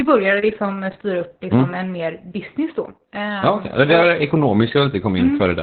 började liksom styra upp liksom mm. en mer business då. Ehm, ja, okay. Det där ekonomiska lite kom in mm, för det där.